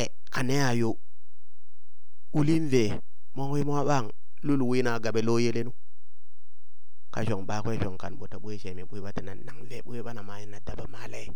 kaneha yo, ulin vee mwanwi mwa ɓan lul wina gaɓe lo yele nu, ka shong ɓakwe shong ɓo ta she shemi, ɓwi ɓa tina nangle, ɓwi ɓa nama yina daɓa male.